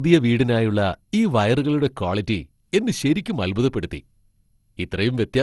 പുതിയ വീടിനായുള്ള ഈ വയറുകളുടെ ക്വാളിറ്റി എന്നെ ശരിക്കും അത്ഭുതപ്പെടുത്തി . ഇത്രയും വ്യത്യാസം